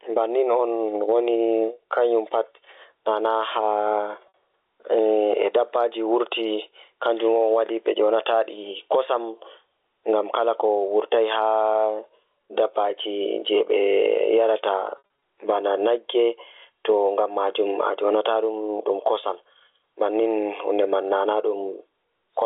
Ko ɗiɗen e mon ngoo wi'ude loowdi soya e loowdi bareti waɗa laatnude ngal innde loowdi, kaɗon ko rewte woni. Loowdi soya e loowdi bareti ko ɗuum ɓe waɗirataa tan e coɗɗinɗe yiɗiiɗe, kono jaango miɗo faamude dow o ɓuri waɗugo aada rewbhe maggoyde. Mbele loowdi tan fow nduɗon waɗiraa cewndoo suusiiɗe e mbeewa, o wataa dey tefnude ngam